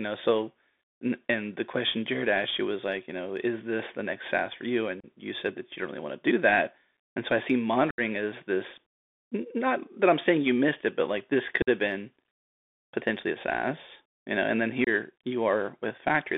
know, so and, and the question Jared asked you was like, you know, is this the next SaaS for you? And you said that you don't really want to do that. And so I see monitoring as this. Not that I'm saying you missed it, but like this could have been potentially a SaaS. You know, and then here you are with Faktory